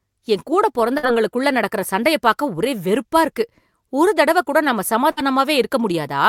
என் கூட பொறந்தவங்களுக்குள்ள நடக்குற சண்டைய பாக்க ஒரே வெறுப்பா இருக்கு. ஒரு தடவ கூட நாம சமாதானமாவே இருக்க முடியாதா?